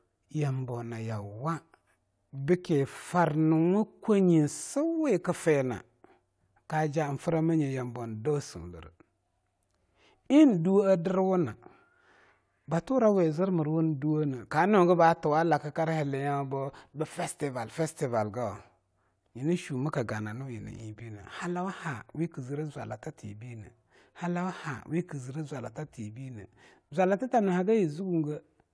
yambou na yauwa bkei farnuwa kuenye nsiuwikfeance kaja framanye yamboun dauseu lrei, eing duwe'ae dirwuna baturauwi zr mrwa duwa ned, ka nugba tuwa lakkar hileangya bfestival, festival gawa? nyina shoe mk ganawu eing na eing na'eingbei neh halawaha wikzre zwala tatebineh halawaha zikzre zwalatatebinah zwalatatamna hagiye zukuoge.